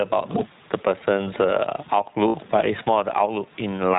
about the person's outlook but it's more of the outlook in